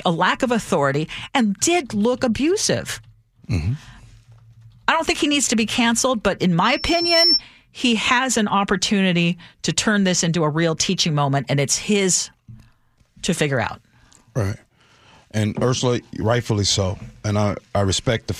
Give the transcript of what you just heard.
a lack of authority, and did look abusive. Mm-hmm. I don't think he needs to be canceled, but in my opinion, he has an opportunity to turn this into a real teaching moment, and it's his to figure out. Right. And Ursula, rightfully so. And I, I respect the